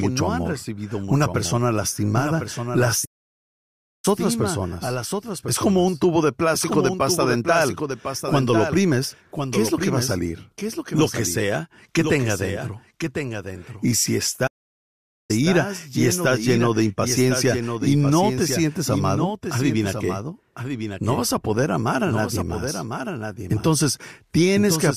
que no han recibido mucho amor. Una persona lastimada lastima otras personas. Es como un tubo de plástico de pasta dental. Cuando lo oprimes, ¿qué es lo que va a salir? Lo que sea que tenga dentro. Y si estás de ira y estás lleno de impaciencia y no te sientes amado, adivina qué, no vas a poder amar a nadie más. Entonces, tienes que